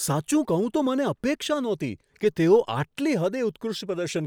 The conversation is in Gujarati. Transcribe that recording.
સાચું કહું તો મને અપેક્ષા નહોતી કે તેઓ આટલી હદે ઉત્કૃષ્ટ પ્રદર્શન